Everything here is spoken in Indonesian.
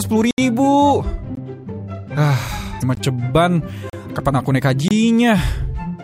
10 ribu? Ah, cuma ceban, kapan aku naik hajinya?